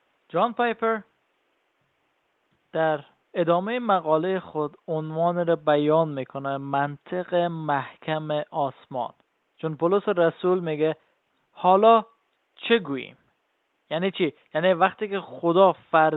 جان پایپر در ادامه مقاله خود عنوان را بیان میکنه منطق محکم آسمان چون پولس رسول میگه حالا چه گوییم یعنی چی یعنی وقتی که خدا